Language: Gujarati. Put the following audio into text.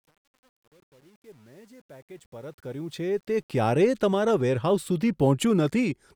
જ્યારે મને ખબર પડી કે મેં જે પેકેજ પરત કર્યું છે તે ક્યારેય તમારા વેરહાઉસ સુધી પહોંચ્યું નથી